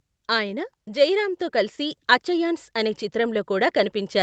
ఆయన జయరాంతో కలిసి అచ్చయాన్స్ అనే చిత్రంలో కూడా కనిపించారు.